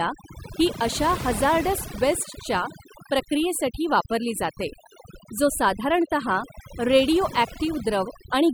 ही अशा hazardous waste च्या प्रक्रियेसाठी वापरली जाते जो साधारणतः रेडिओॲक्टीव्ह द्रव आणि